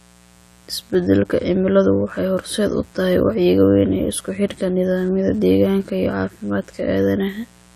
Isbeddelka cimiladu waxay horseed u tahay wacyiga weyn ee isku xidhka nidaamyada deegaanka iyo caafimaadka aadanaha.